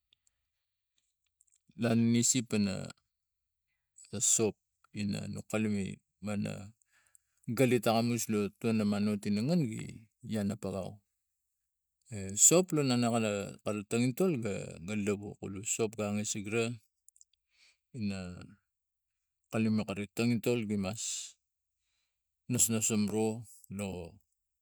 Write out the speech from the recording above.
lani is ipana e sop ina- ina nok kalume gana gali takamus lo tuana manot ti langan gi ian no pakau sop lo na kara tangintol ga lovu kolo sop ga angasik ra in kalume makari tangintol gimas nasnasam ro lo